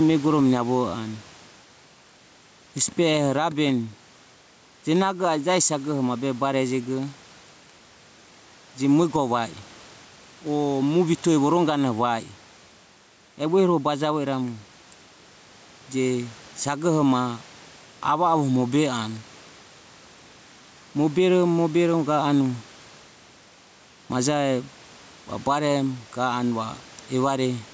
eguoromo ma osaremu niavo anue hesi behoho rabeni je nago a e jasi sagoho mabureri barejego je mue go va i o mu vitue voronuganoho va i e vuehoro bajavo irumo je saghoho ma avo avoho mobe anue moberomo moberomo ga anue majae va o bare i ramu evare